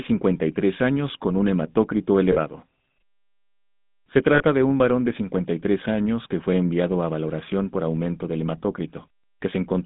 53 años con un hematócrito elevado. Se trata de un varón de 53 años que fue enviado a valoración por aumento del hematócrito, que se encontró